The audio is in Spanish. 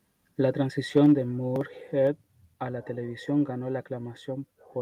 La transición de Moorehead a la televisión ganó la aclamación